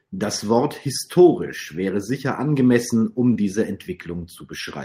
Das Wort "historisch" wäre sicher angemessen, um diese Entwicklung zu beschreiben.